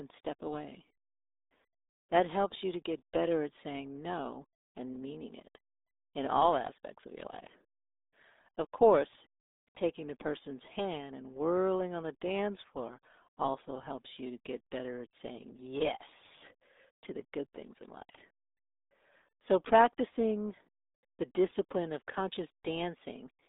and step away. That helps you to get better at saying no and meaning it in all aspects of your life. Of course, taking the person's hand and whirling on the dance floor also helps you to get better at saying yes to the good things in life. So, practicing the discipline of conscious dancing